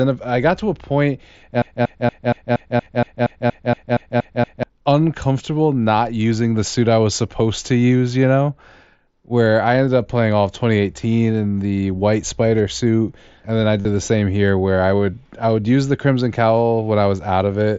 then I got to a point, and uncomfortable not using the suit I was supposed to use, you know? where I ended up playing all of 2018 in the white spider suit, and then I did the same here where I would I would use the crimson cowl when I was out of it,